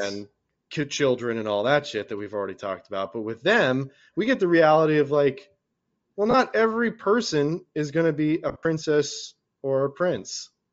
and children and all that shit that we've already talked about. But with them, we get the reality of like, well, not every person is going to be a princess or a prince,